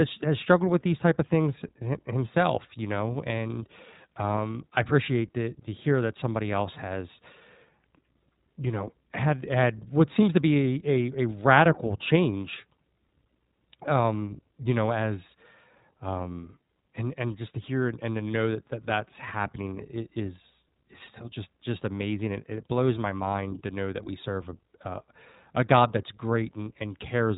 has has struggled with these type of things himself, you know, and um, I appreciate to to hear that somebody else has, you know, had had what seems to be a, a, a radical change. Um, you know, as um, and and just to hear and, to know that, that that's happening is is still just just amazing. It, it blows my mind to know that we serve a uh, a God that's great and, and cares